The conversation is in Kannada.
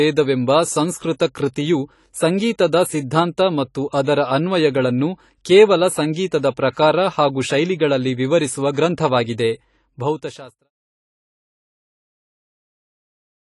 ವೇದವೆಂಬ ಸಂಸ್ಕೃತ ಕೃತಿಯು ಸಂಗೀತದ ಸಿದ್ಧಾಂತ ಮತ್ತು ಅದರ ಅನ್ವಯಗಳನ್ನು ಕೇವಲ ಸಂಗೀತದ ಪ್ರಕಾರ ಹಾಗು ಶೈಲಿಗಳಲ್ಲಿ ವಿವರಿಸುವ ಗ್ರಂಥವಾಗಿದೆ ಭೌತಶಾಸ್ತ್ರ, ಔಷಧ ಮತ್ತು ಮಂತ್ರಗಳಲ್ಲಿ ಅದರ ಪ್ರಯೋಗದ